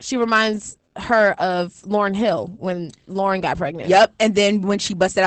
she reminds her of Lauryn Hill when Lauryn got pregnant. Yep, and then when she busted